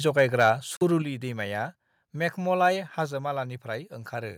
जगायग्रा सुरुली दैमाया मेघमलाई हाजोमालानिफ्राय ओंखारो।